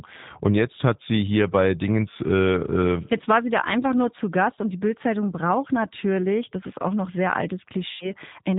und jetzt hat sie hier bei Dingens. Äh, äh jetzt war sie da einfach nur zu Gast und die Bildzeitung braucht natürlich, das ist auch noch sehr altes Klischee, eine